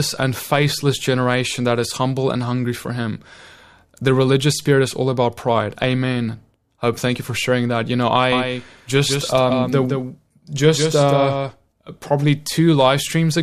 and faceless generation that is humble and hungry for him. The religious spirit is all about pride. Amen. Hope, thank you for sharing that. You know, I just, um, the, just, uh, probably two live streams